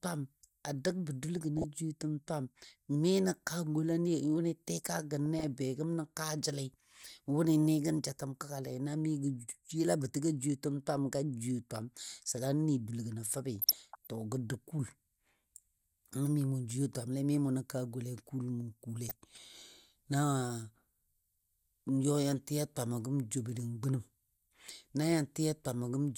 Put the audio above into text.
twam a dəgbo dul gəno a jwiyetəm twam, mi nən kaa gɔlani wʊnɨ tika gəne begəm nə kaa jəlɨ wʊnɨ nɨgən jatəm kəngale yəlabo təgɔ jwetəm twam ga jwiye twam sə ga nɨ dulgaəno fəbɨ to gə dou kuul, nəngɔ mi mou jwiye twamle mi mou nə kaa gɔla kuul mou kuulei. Nan n yo yan tɨ a twamo gəm jobər n gunəm. Na yan tɨ a twamo gəm